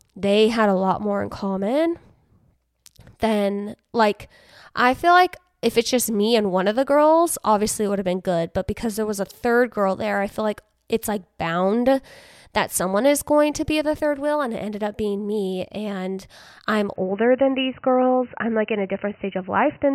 they had a lot more in common than like I feel like if it's just me and one of the girls, obviously it would have been good, but because there was a third girl there, I feel like it's like bound that someone is going to be the third wheel, and it ended up being me. And I'm older than these girls. I'm like in a different stage of life than